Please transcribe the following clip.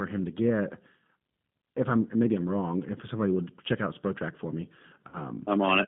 him to get. If I'm maybe I'm wrong. If somebody would check out Spotrac for me, um, I'm on it.